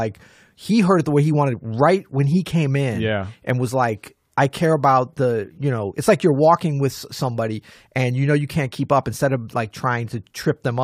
like he heard it the way he wanted right when he came in. Yeah, and was like, I care about the, you know, it's like you're walking with somebody and you know you can't keep up. Instead of like trying to trip them